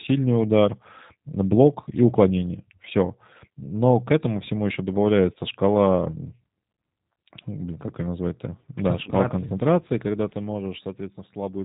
сильный удар, блок и уклонение. Все. Но к этому всему еще добавляется шкала блин, как ее назвать-то? Да, шкала концентрации, когда ты можешь, соответственно, в слабую